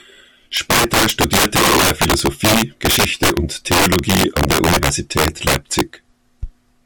Später studierte er Philosophie, Geschichte und Theologie an der Universität Leipzig.